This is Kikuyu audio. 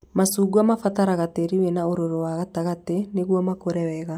Macungwa mabataraga tĩĩri wĩna ũrũrũ wa gatagatĩ nĩguo makũre wega